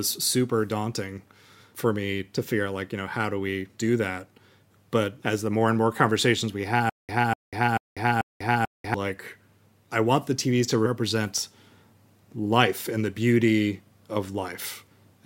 super daunting for me to figure out like you know how do we do that. But as the more and more conversations we had, like, I want the TVs to represent life and the beauty of life,